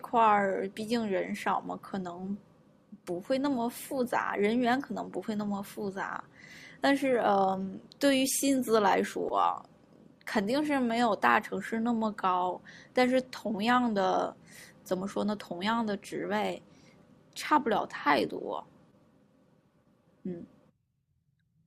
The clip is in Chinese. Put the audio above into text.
块儿毕竟人少嘛，可能不会那么复杂，人员可能不会那么复杂。但是，嗯，对于薪资来说啊肯定是没有大城市那么高。但是同样的，怎么说呢？同样的职位，差不了太多。嗯，